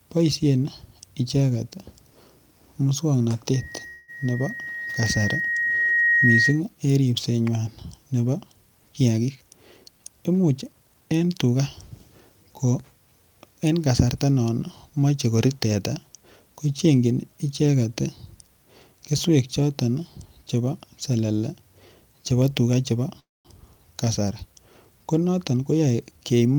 boisien icheget moswoknatet nebo kasari mising en ripsenywa nebo kiagik Imuch ko en kasarta non moche kori teta ko chengchin icheget keswek chebo selele chebo tuga chebo kasari ko noton koyoe kei